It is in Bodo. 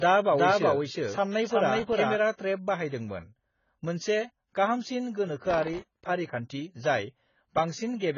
दा बावैसो सान्नायफोरा केमेरा ट्रेप बाहायदोंमोन, मोनसे गाहामसिन गोनोखोआरि फारिखान्थि जाय बांसिन गेबें